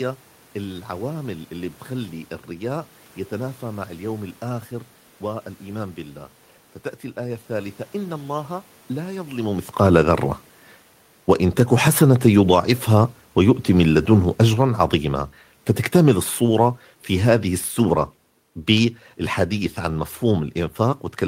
هي العوامل اللي بتخلي الرياء يتنافى مع اليوم الآخر والإيمان بالله فتأتي الآية الثالثة إن الله لا يظلم مثقال ذرة وإن تك حسنة يضاعفها ويؤتي من لدنه أجرا عظيما فتكتمل الصورة في هذه السورة بالحديث عن مفهوم الإنفاق وتكلمنا